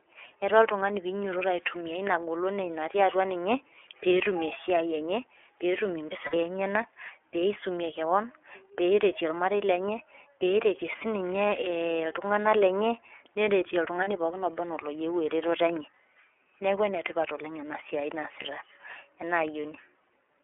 ira oltungani pee inyiototo aitumia Ina golon natii atua ninye. pee etum esiai enye. pee etum mpisai enyenak. peeisumie kewon. pee eretie olmarei lenye. pee eretie sii ninye iltunganak lenye. neretie oltungani pookin oba anaa oloyieu eretoto enye. neeku ene tipat Oleng ena siai niasita. enanayioni.